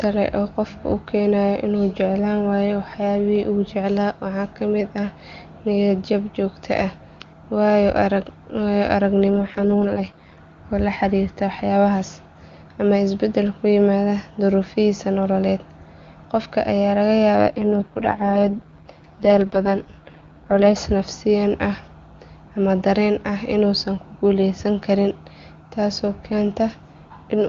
leh ee qofka ku keenaya inuu jeclaan waayo waxyaabihii uu jeclaa waxaa ka mid ah niyad jab joogto ah, waayo aragnimo xanuun leh oo la xiriirta waxyaabahaas, ama isbedel ku yimaada duruufihiisa nololeed. Qofka ayaa laga yaabaa inuu ku dhacayo daal badan, culays nafsaani ah ama dareen ah inuusan ku guuleysan karin, taasoo keenta in